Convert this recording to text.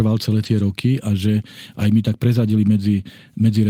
celé tie roky a že aj my tak prezadili medzi, medzi